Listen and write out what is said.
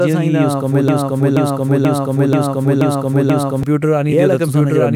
اسا انا فوجیا کی اس کمہ لائی کمپیوٹر آنی دیو تہ تسا نا جیڑا